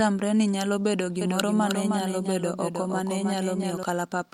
tamre ni nyalo bedo gimoro mane nyalo bedo oko mane nyalo miyo kalapaplano